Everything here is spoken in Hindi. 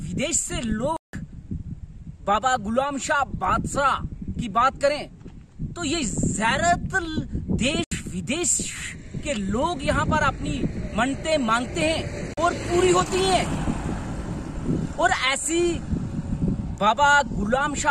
विदेश से लोग बाबा गुलाम शाह बादशाह की बात करें तो ये ज्यादातर देश विदेश के लोग यहाँ पर अपनी मनते मांगते हैं और पूरी होती हैं और ऐसी बाबा गुलाम शाह